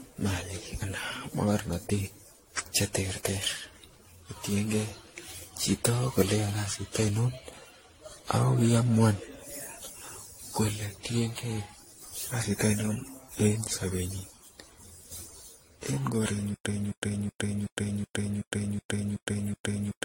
Maalik anan mogornatet Che terter kotienge chito kole koyoe kasit oinon ako iamuan kole tienge kele yoe kasiit ionon en sobenyin en korenyun